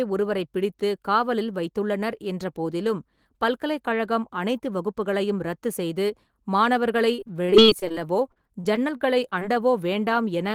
ஒருவரைப் பிடித்து காவலில் வைத்துள்ளனர் என்றபோதிலும், பல்கலைக்கழகம் அனைத்து வகுப்புகளையும் ரத்து செய்து மாணவர்களை வெளியே செல்லவோ ஜன்னல்களை அண்டவோ வேண்டாம் என